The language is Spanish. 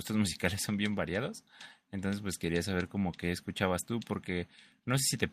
gustos musicales son bien variados. Entonces, pues quería saber como qué escuchabas tú porque no sé si te